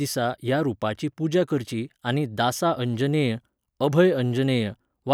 दिसा ह्या रुपाची पुजा करची आनी दासा अंजनेय, अभय अंजनेय, वा